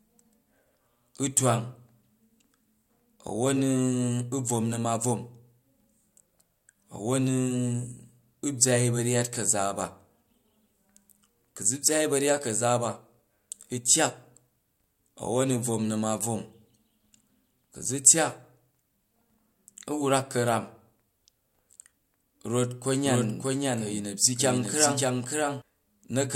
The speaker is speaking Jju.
u twang a̱won a bvon na̱ma̱bvom a̱won u̱ byyai ba̱ryyat ka̱za ba, ku zu̱ byyai ba̱ryyat ka̱za ba u̱ tyak, awon nbvom na̱ma̱ bvom, ku̱zu̱ tyak, u̱ wrak ka̱ram rot koyan, ku a̱yin a̱ byyi kyong krang na